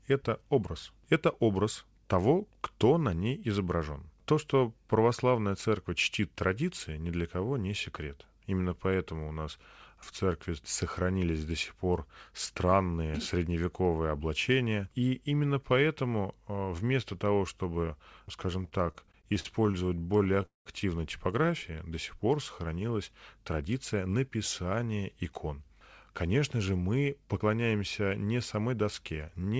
— это образ. Это образ того, кто на ней изображен. То, что православная церковь чтит традиции, ни для кого не секрет. Именно поэтому у нас в церкви сохранились до сих пор странные средневековые облачения. И именно поэтому э, вместо того, чтобы, скажем так, использовать более активно типографии, до сих пор сохранилась традиция написания икон. Конечно же, мы поклоняемся не самой доске, не